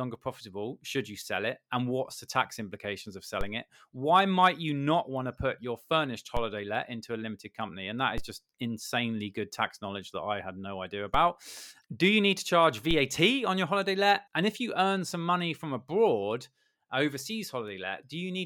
longer profitable, should you sell it? And what's the tax implications of selling it? Why might you not want to put your furnished holiday let into a limited company? And that is just insanely good tax knowledge that I had no idea about. Do you need to charge VAT on your holiday let? And if you earn some money from abroad, overseas holiday let, do you need